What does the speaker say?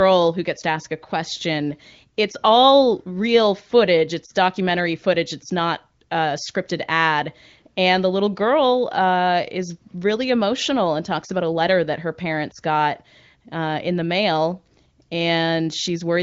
girl who gets to ask a question. It's all real footage, it's documentary footage, it's not a scripted ad. And the little girl uh, is really emotional and talks about a letter that her parents got uh, in the mail and she's worried